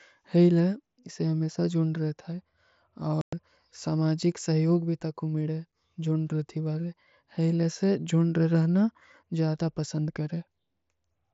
ହେଲେ ଇସେ ହମେସା ଜୁନ ରହ ଥାଈ ଔର ସମାଜିକ ସହଯୋଗ ଭୀ ତକ ଉମିଡେ ଜୁନ ରଥୀ ବାଲେ ହେଲେ ସେ ଜୁନ ରହନା ଜଯାତା ପସଂଦ କରେ।